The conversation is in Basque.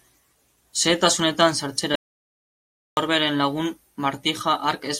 Xehetasunetan sartzera Orberen lagun Martija hark ez